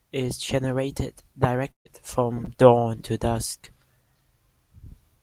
is generated, directed from dawn to dusk.